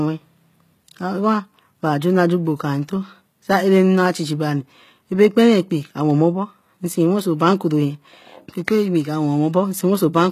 we kra ju ka nto nna chi chi bari. Bere kperen kpii kra wensomobo so wen so bank